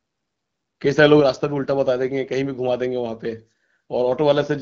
कई सारे लोग रास्ता भी उल्टा बता देंगे कहीं भी घुमा देंगे वहां पे और ऑटो वाले से